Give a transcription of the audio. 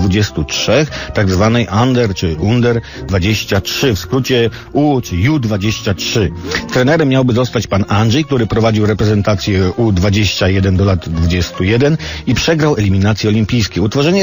23, tak zwanej under czy under 23, w skrócie U czy U23. Trenerem miałby zostać pan Andrzej, który prowadził reprezentację U21 do lat 21 i przegrał eliminacje olimpijskie. Utworzenie